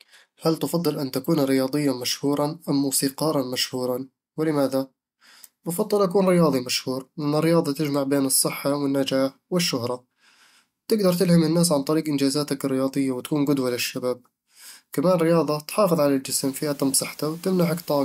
هل تفضل أن تكون رياضيًا مشهورًا أم موسيقارًا مشهورًا؟ ولماذا؟ بفضّل أكون رياضيي مشهور، لأن الرياضة تجمع بين الصحة والنجاح والشهرة تقدر تلهم الناس عن طريق إنجازاتك الرياضية وتكون قدوة للشباب كمان الرياضة تحافظ على الجسم في أتم صحته وتمنحك طاقة